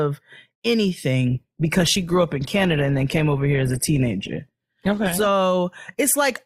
of anything because she grew up in Canada and then came over here as a teenager. Okay. So it's like